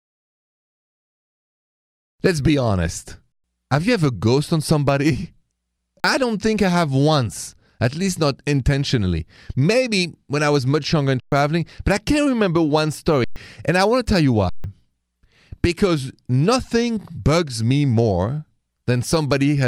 Let's be honest. Have you ever ghosted on somebody? I don't think I have once, at least not intentionally. Maybe when I was much younger and traveling, but I can't remember one story, and I want to tell you why because nothing bugs me more than somebody has